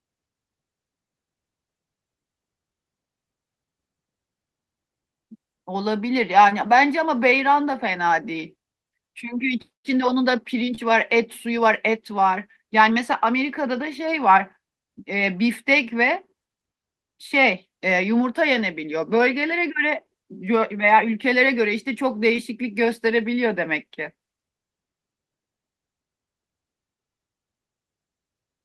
olabilir. Yani bence ama beyran da fena değil. Çünkü içinde onun da pirinç var, et suyu var, et var. Yani mesela Amerika'da da şey var. e, biftek ve şey e, yumurta yenebiliyor. Bölgelere göre gö- veya ülkelere göre işte çok değişiklik gösterebiliyor demek ki.